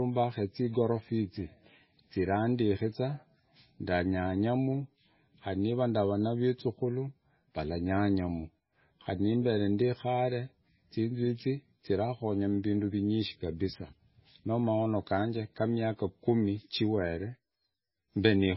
naambarie ya igorofa izi, zirarandikia, ndanyanyemu, khari nimbere na visukura vara nyanga mu, khari nimbere ndikare zinzu izi zirangonya mvindu vinyashi kabisa, noo maono ganje ga miaka kumi jiwere mbe